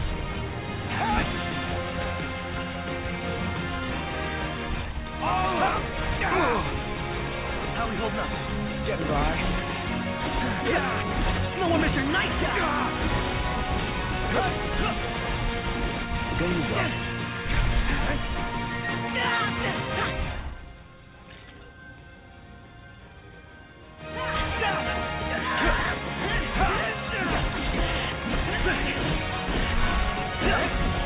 are we holding up? Getting by. No one miss your nice guy! Game's up.